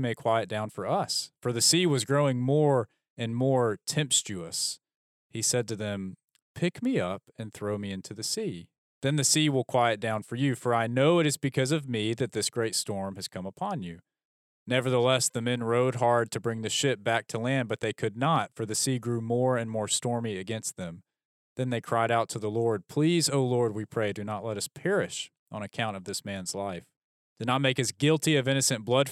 may quiet down for us? For the sea was growing more and more tempestuous. He said to them, Pick me up and throw me into the sea then the sea will quiet down for you, for I know it is because of me that this great storm has come upon you. Nevertheless, the men rowed hard to bring the ship back to land, but they could not, for the sea grew more and more stormy against them. Then they cried out to the Lord, Please, O Lord, we pray, do not let us perish on account of this man's life. Do not make us guilty of innocent blood,